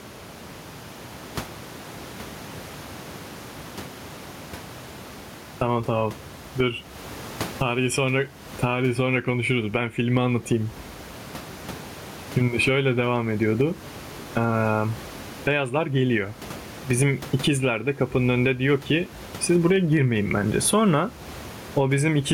Tamam tamam. Dur. Tarihi sonra tarihi sonra konuşuruz. Ben filmi anlatayım. Şimdi şöyle devam ediyordu. Ee, beyazlar geliyor. Bizim ikizler de kapının önünde diyor ki siz buraya girmeyin bence. Sonra o bizim